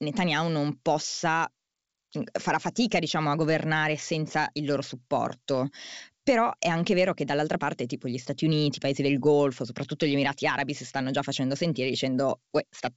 Netanyahu non possa mm, farà fatica diciamo a governare senza il loro supporto però è anche vero che dall'altra parte, tipo gli Stati Uniti, i paesi del Golfo, soprattutto gli Emirati Arabi, si stanno già facendo sentire dicendo sta